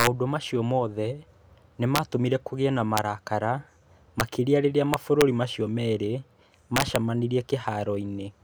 Maũndũ macio mothe nĩ maatũmire kũgĩe na marakara makĩria rĩrĩa mabũrũri macio merĩ maacemanirie kĩharo-inĩ .